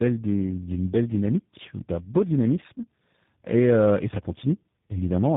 belle, belle dynamique, d'un beau dynamisme. Et, euh, et, ça continue, évidemment,